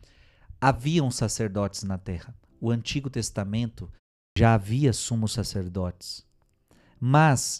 Haviam sacerdotes na terra. O Antigo Testamento já havia sumos sacerdotes, mas